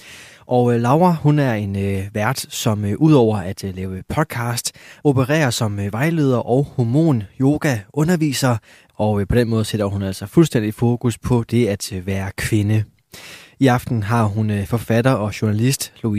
Og øh, Laura, hun er en øh, vært, som udover at lave podcast, opererer som vejleder og hormon yoga underviser, og på den måde sætter hun altså fuldstændig fokus på det at være kvinde. I aften har hun øh, forfatter og journalist